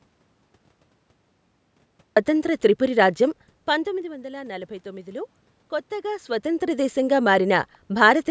స్వతంత్ర త్రిపురి రాజ్యం పంతొమ్మిది వందల నలభై తొమ్మిదిలో, కొత్తగా స్వతంత్రదేశంగా మారిన